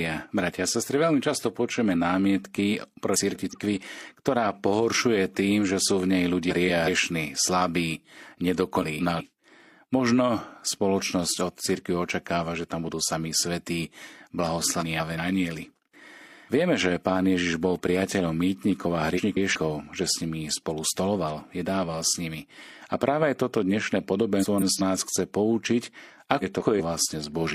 Mária, bratia a sestry, veľmi často počujeme námietky proti cirkvi, ktorá pohoršuje tým, že sú v nej ľudia hriešni, slabí, nedokonalí. Možno spoločnosť od cirkvi očakáva, že tam budú sami svetí, blahoslavení anieli. Vieme, že pán Ježiš bol priateľom mýtnikov a hriešnikov, že s nimi spolu stoloval, jedával s nimi. A práve toto dnešné podobenstvo nás chce poučiť, ako je to vlastne s Božím